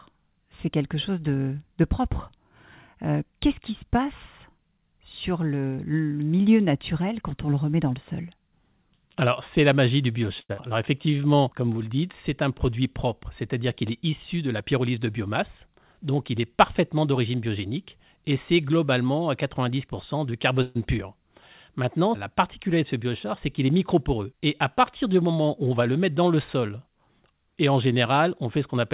c'est quelque chose de, propre. Euh, qu'est-ce qui se passe sur le, milieu naturel quand on le remet dans le sol alors, c'est la magie du biochar. Alors, effectivement, comme vous le dites, c'est un produit propre, c'est-à-dire qu'il est issu de la pyrolyse de biomasse, donc il est parfaitement d'origine biogénique, et c'est globalement à 90% du carbone pur. Maintenant, la particularité de ce biochar, c'est qu'il est microporeux. Et à partir du moment où on va le mettre dans le sol, et en général, on fait ce qu'on appelle